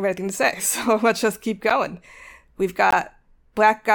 of anything to say, so let's just keep going. We've got Black Guy